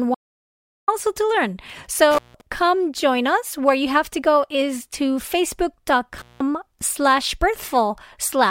one also to learn. So come join us. Where you have to go is to facebook.com slash birthful slash